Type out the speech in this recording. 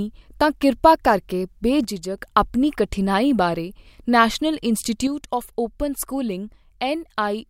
ਤਾਂ ਕਿਰਪਾ ਕਰਕੇ ਬੇਝਿਜਕ ਆਪਣੀ ਕਠਿਨਾਈ ਬਾਰੇ national institute of open schooling